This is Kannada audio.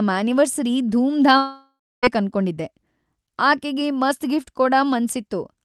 ಅನಿವರ್ಸರಿ ಧೂಮ್‌ ಧಾಮ್‌ ಮಾಡಬೇಕ ಅನ್ಕೊಂಡಿದ್ದೆ, ಅಕಿಗಿ ಮಸ್ತ್‌ ಗಿಫ್ಟ್‌ ಕೊಡ ಮನ್ಸಿತ್ತು.